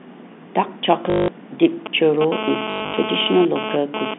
Dark Chocolate Dipped Churro is a Traditional Local Cuisine